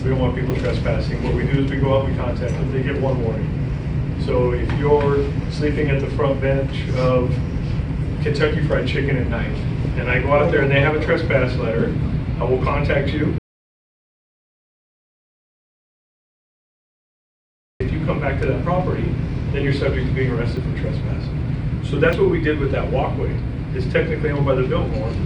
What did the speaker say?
we don't want people trespassing. What we do is we go out, we contact them, they get one warning. So if you're sleeping at the front bench of Kentucky Fried Chicken at night, and I go out there and they have a trespass letter, I will contact you, If you come back to that property, then you're subject to being arrested for trespassing. So that's what we did with that walkway is technically owned by the Biltmore.